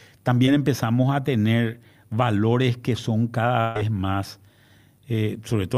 también empezamos a tener valores que son cada vez más, eh, sobre todo